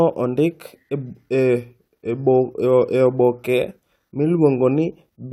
ondik e oboke miluongo ni